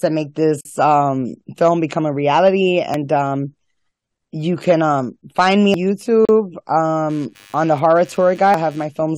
to make this um, film become a reality. And um, you can um, find me YouTube um, on the Horror Tour Guide. I have my films